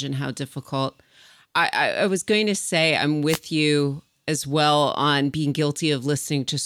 how difficult. I, I, I was going to say I'm with you as well on being guilty of listening to